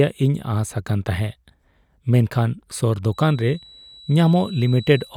ᱨᱮᱭᱟᱜ ᱤᱧ ᱟᱸᱥ ᱟᱠᱟᱱ ᱛᱟᱦᱮᱸᱜ, ᱢᱮᱱᱠᱷᱟᱱ ᱥᱳᱨ ᱫᱳᱠᱟᱱ ᱨᱮ ᱧᱟᱢᱚᱜ ᱞᱤᱢᱤᱴᱮᱰ